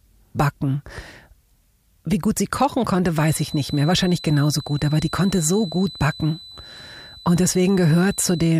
backen. Wie gut sie kochen konnte, weiß ich nicht mehr. Wahrscheinlich genauso gut, aber die konnte so gut backen. Und deswegen gehört zu den,